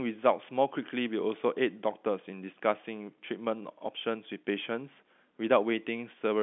results more quickly will also aid doctors in discussing treatment options with patients without waiting several